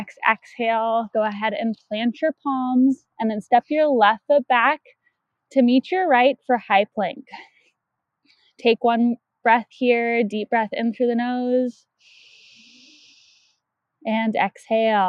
next exhale, go ahead and plant your palms and then step your left foot back to meet your right for high plank. Take one breath here, deep breath in through the nose, and exhale.